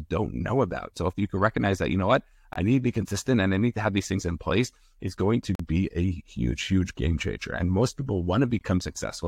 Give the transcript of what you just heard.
don't know about so if you can recognize that you know what I need to be consistent and I need to have these things in place is going to be a huge, huge game changer. And most people want to become successful.